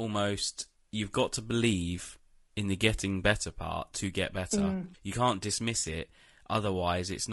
almost you've got to believe in the getting better part to get better mm. you can't dismiss it Otherwise, it's